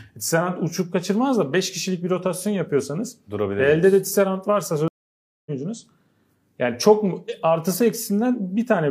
E, Tisserand uçup kaçırmaz da 5 kişilik bir rotasyon yapıyorsanız durabilir. elde de Tisserand varsa oyuncunuz yani çok artısı eksisinden bir tane